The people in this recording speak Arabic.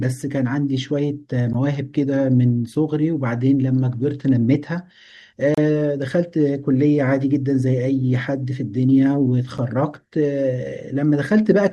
بس كان عندي شويه آه، مواهب كده من صغري وبعدين لما كبرت نميتها آه، دخلت كلية عادي جدا زي أي حد في الدنيا واتخرجت آه، لما دخلت بقى